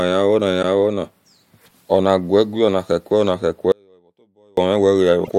hiwani hiwani hiwani onigegi onhico ya hicoya onihicoaro